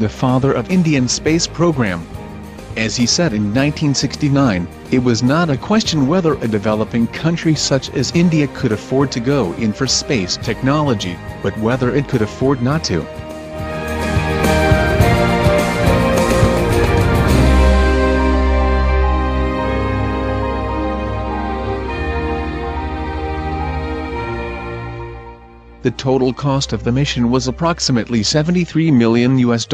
the father of Indian space program. As he said in 1969, it was not a question whether a developing country such as India could afford to go in for space technology, but whether it could afford not to. the total cost of the mission was approximately 73 million US